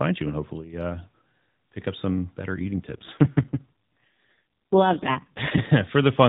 find you and hopefully uh, pick up some better eating tips. Love that. for the fun